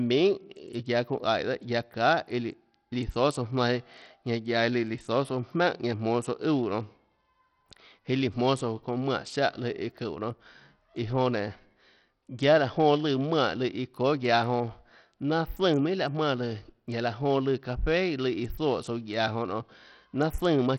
minhà guiaå çounã aíhå dehâ guiaå çahà iã líã líã zóâ tsouã jnainã ñanã guiaå lùã løã jmónâ tsouã jmánhà ñanã jmonå tsouã úã nonå iâ líã jmónâ tsouã çounã manè siáhã lùã iã çúhå nonê iã jonã nénå guiáâ raã jonã lùã manè lùã iã çóâ guiaå jonã nanâ zùnã minhà láhã mánã lùã ñanã aå jonã lùã café iã lùã zoè tsouã guiaå jonã nonê nanâ zùnã manã